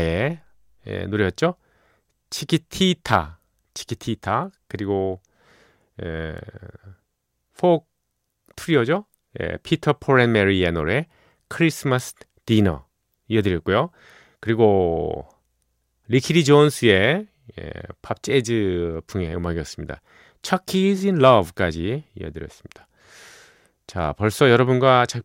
예, 노래였죠. 치키티타 치키티타 그리고 예, 포크 트리오죠. 예, 피터 폴앤 메리의 노래 크리스마스 디너 이어드렸고요. 그리고 리키리 존스의 예, 팝 재즈 풍의 음악이었습니다. 차키즈 인 러브까지 이어드렸습니다. 자, 벌써 여러분과